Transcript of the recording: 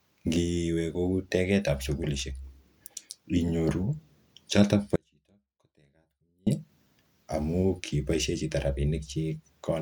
ngiwe kou teget ap sukulishek, nginyoru chotok po komyee, amuu kiboisie chito rabinik chik konde